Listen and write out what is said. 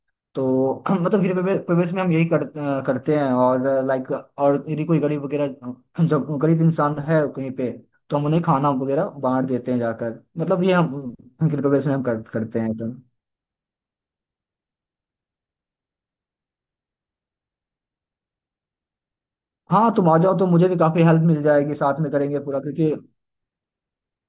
तो मतलब गृह प्रवे- प्रवेश में हम यही कर, अ, करते हैं और लाइक और यदि कोई गरीब वगैरह जब गरीब इंसान है कहीं पे तो हम उन्हें खाना वगैरह बांट देते हैं जाकर मतलब ये हम गृह प्रवेश में हम कर, करते हैं तो हाँ तुम आ जाओ तो मुझे भी काफी हेल्प मिल जाएगी साथ में करेंगे पूरा क्योंकि